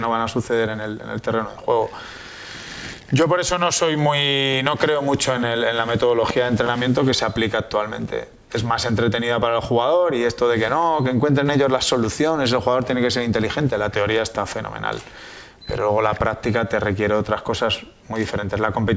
no van a suceder en el, terreno de juego. Yo por eso no soy muy, no creo mucho en, en la metodología de entrenamiento que se aplica actualmente es más entretenida para el jugador y esto de que no, que encuentren ellos las soluciones, el jugador tiene que ser inteligente, la teoría está fenomenal. Pero luego la práctica te requiere otras cosas muy diferentes, la